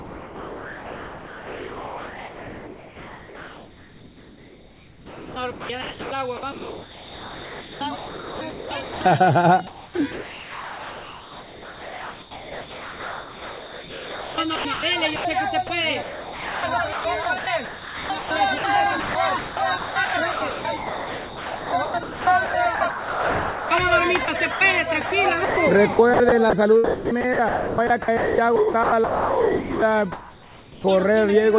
uno, Vamos, Norma, ya dentro al agua, vamos. Sí, dentro al agua, Norma, dentro Ahí ya puede tirar, Norma, ya puede tirar. Ya no, Norma, yo sé que usted puede. Ya no aguanta, mejor, Recuerden, la salud es primera. No vaya a caer ya agotada al agua y se pueda correr riesgo